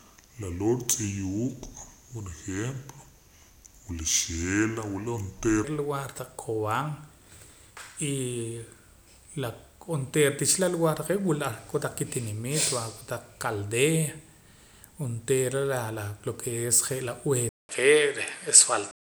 laloo' tz'iyuuq' por ejemplo wula xela wula onteera lugar taq cobán y la onteera tii cha la lugar taqee' loo' wula ar kotaq kitinimiit va kotaq kaldea onteera lo ke es je' la b'ee taqee' reh esfaltado